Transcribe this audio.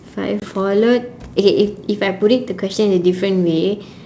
if I had followed okay if if I put it the question in a different way